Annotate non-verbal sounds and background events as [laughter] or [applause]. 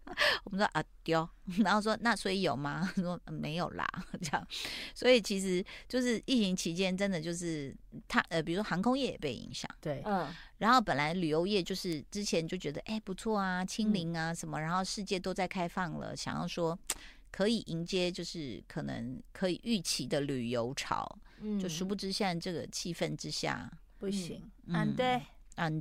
我们说啊丢，[laughs] 然后说那所以有吗？[laughs] 说没有啦，这样。所以其实就是疫情期间，真的就是他呃，比如说航空业也被影响，对，嗯。然后本来旅游业就是之前就觉得哎不错啊，清零啊什么，然后世界都在开放了，想要说 [tsk] 可以迎接就是可能可以预期的旅游潮，嗯，就殊不知现在这个气氛之下不行，嗯对，嗯